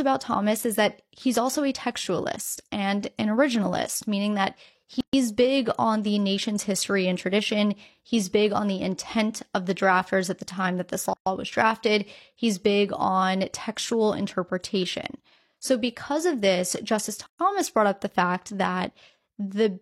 about Thomas is that he's also a textualist and an originalist, meaning that he's big on the nation's history and tradition. He's big on the intent of the drafters at the time that this law was drafted. He's big on textual interpretation. So, because of this, Justice Thomas brought up the fact that the